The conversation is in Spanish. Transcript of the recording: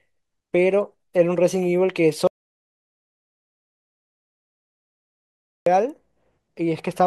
pero era un Resident Evil que solo, real. Y es que estabas